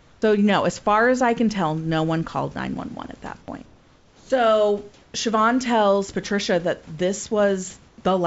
So, no, as far as I can tell, no one called 911 at that point. So, Siobhan tells Patricia that this was the